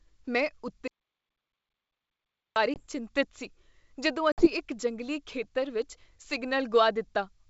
ਮੈਂ ਉੱਤਰੀ ਬਾਰੇ ਚਿੰਤਤ ਸੀ ਜਦੋਂ ਇੱਕ ਜੰਗਲੀ ਖੇਤਰ ਵਿੱਚ ਸਿਗਨਲ ਗੁਆ ਦਿੱਤਾ।